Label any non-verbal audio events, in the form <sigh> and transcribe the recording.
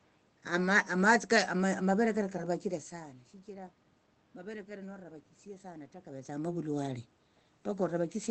ama amatsi kaa <hesitation> amavere kalia karavachira sana shichira mavere kalia nolaravachisie sana kavetsangamo ovulwale paka oravachisie